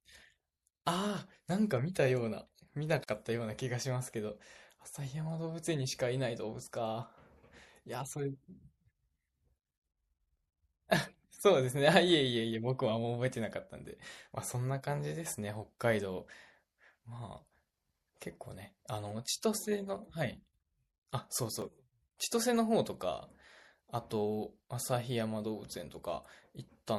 あー、なんか見たような、見なかったような気がしますけど、旭山動物園にしかいない動物か。いやー、それ、そうですね。あ、いえいえいえ、僕はもう覚えてなかったんで。まあ、そんな感じですね、北海道。まあ、結構ね、あの、千歳の、はい。あ、そうそう。千歳の方とか、あと、旭山動物園とか行った